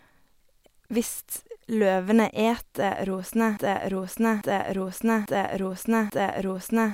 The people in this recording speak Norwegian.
Hvis løvene eter rosene torner